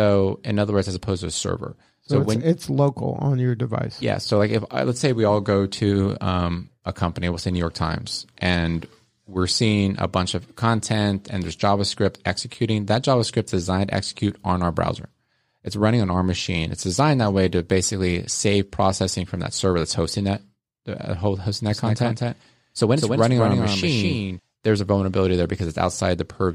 So, in other words, as opposed to a server. So, so it's, when it's local on your device. Yeah. So, like, if I, uh, let's say we all go to um, a company, we'll say New York Times, and we're seeing a bunch of content, and there's JavaScript executing. That JavaScript is designed to execute on our browser. It's running on our machine. It's designed that way to basically save processing from that server that's hosting that uh, hosting that content. So when it's running on our machine, there's a vulnerability there because it's outside the purview